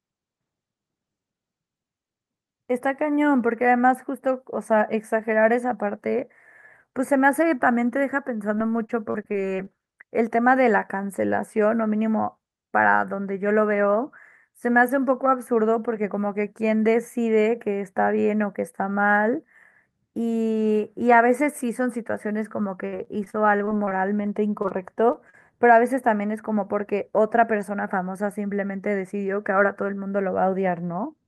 está cañón, porque además justo, o sea, exagerar esa parte. Pues se me hace que también te deja pensando mucho porque el tema de la cancelación, o mínimo para donde yo lo veo, se me hace un poco absurdo porque como que quién decide que está bien o que está mal. Y, y a veces sí son situaciones como que hizo algo moralmente incorrecto, pero a veces también es como porque otra persona famosa simplemente decidió que ahora todo el mundo lo va a odiar, ¿no?